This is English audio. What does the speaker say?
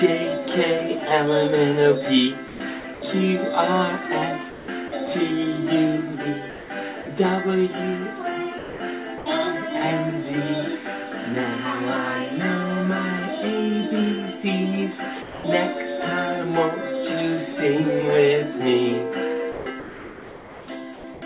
J, K, L, M, N, O, P, Q, R, S, T, U, V, W,